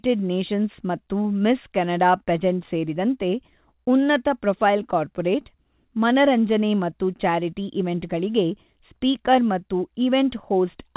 Nations ಮತ್ತು Miss Canada pageant ಸೇರಿದಂತೆ ಉನ್ನತ-ಪ್ರೊಫೈಲ್ ಕಾರ್ಪೊರೇಟ್, ಮನರಂಜನೆ ಮತ್ತು ಚಾರಿಟಿ ಈವೆಂಟ್‌ಗಳಿಗೆ ಸ್ಪೀಕರ್ ಮತ್ತು ಈವೆಂಟ್ ಹೋಸ್ಟ್